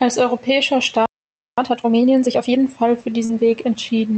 Als europäischer Staat hat Rumänien sich auf jeden Fall für diesen Weg entschieden.